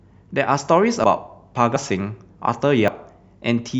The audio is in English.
there are stories about Parga Singh Arthur Yap and Tee